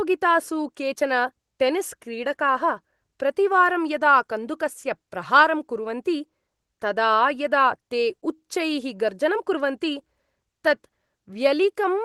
प्रतियोगितासु केचन टेनिस्क्रीडकाः प्रतिवारं यदा कन्दुकस्य प्रहारं कुर्वन्ति, तदा यदा ते उच्चैः गर्जनं कुर्वन्ति तत् व्यलीकं